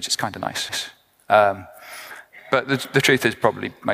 is kind of nice. Um, but the, the truth is probably most